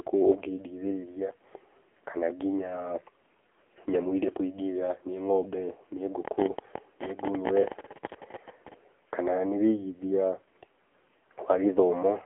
ũrĩkũ ũngĩndeithĩrĩria. Kana nginya nyamũ irĩkũ ingĩiga nĩ ng'ombe, nĩ ngũkũ nĩ ngũrwe kjana nĩ wigithia wa gĩthomo